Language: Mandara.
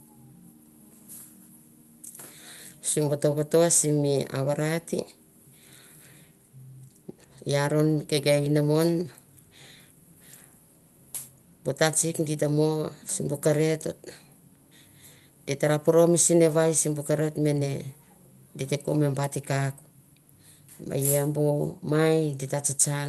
Sim voto voto simi avarati, i aron ke ngai enamon. bu tatsik di ta mo simi bu kereto, di tara poro mi sinavai simi sim by kerot mene. Di te ko me bat i kauk, e ia bu mai di tsatsang